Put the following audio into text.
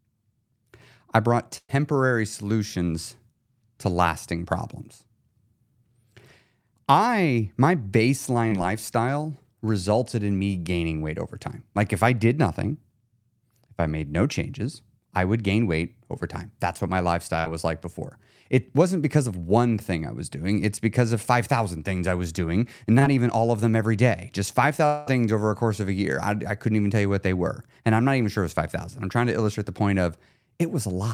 I brought temporary solutions to lasting problems. I my baseline lifestyle resulted in me gaining weight over time. Like if I did nothing, if I made no changes, I would gain weight over time. That's what my lifestyle was like before it wasn't because of one thing I was doing. It's because of 5,000 things I was doing, and not even all of them every day. Just 5,000 things over a course of a year. I, I couldn't even tell you what they were. And I'm not even sure it was 5,000. I'm trying to illustrate the point of it was a